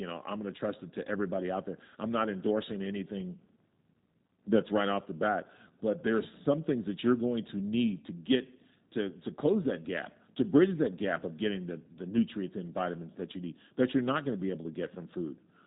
you know I'm going to trust it to everybody out there. I'm not endorsing anything that's right off the bat. But there's some things that you're going to need to get to, to close that gap to bridge that gap of getting the, the nutrients and vitamins that you need that you're not going to be able to get from food.